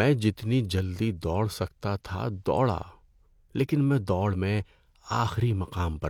جتنی جلدی دوڑ سکتا تھا دوڑا لیکن میں دوڑ میں آخری مقام پر